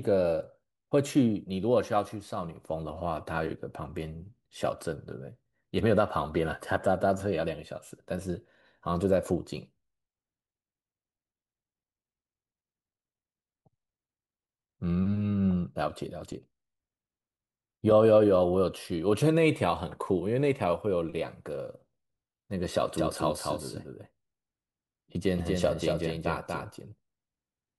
个会去，你如果需要去少女峰的话，它有一个旁边小镇，对不对？也没有到旁边了，它搭搭车也要两个小时，但是好像就在附近。嗯，了解了解，有有有，我有去，我觉得那一条很酷，因为那条会有两个那个小猪超市，对不对？一间很小间，一间很大间。